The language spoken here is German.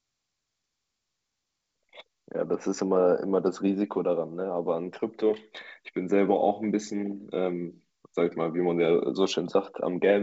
Ja, das ist immer, immer das Risiko daran, ne? Aber an Krypto, ich bin selber auch ein bisschen, ähm, sag ich mal, wie man ja so schön sagt, am